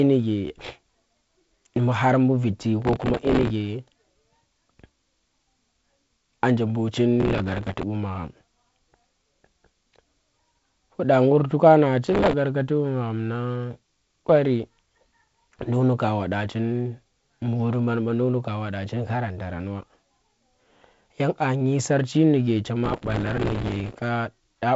ndike mbu har mbu̱ viti ko kuma, yinike anje bu chin lagarkati bu magham. Fuda ngur to kana chin lagarkati bu magham nang bari, nduk ndika waɗa chin mburi banba, nduk ndika wada chin karantaranwa. Yan aa nyi sarchi ndike chema balar ndike ka ƙya